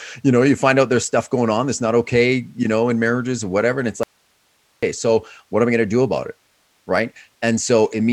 you know, you find out there's stuff going on that's not okay, you know, in marriages or whatever. And it's Okay, so what am I going to do about it? Right. And so